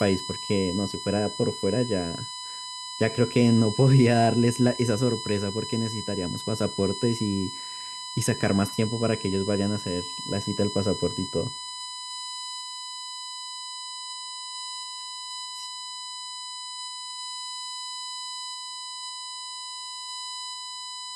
país, porque no, si fuera por fuera ya, ya creo que no podía darles la- esa sorpresa porque necesitaríamos pasaportes y y sacar más tiempo para que ellos vayan a hacer la cita del pasaporte y todo.